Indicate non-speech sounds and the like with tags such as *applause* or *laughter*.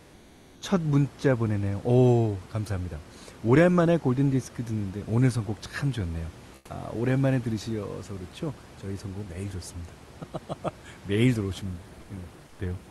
첫 문자 보내네요. 오, 감사합니다. 오랜만에 골든디스크 듣는데 오늘 선곡 참 좋네요. 아, 오랜만에 들으셔서 그렇죠? 저희 선곡 매일 좋습니다. *laughs* 매일 들어오시면 예, 같아요.